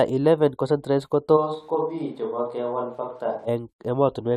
XI concentrates kotos ko mi che po kewal factor eng' emotunwek